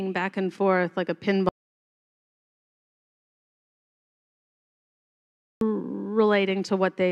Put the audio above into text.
back and forth like a pinball relating to what they,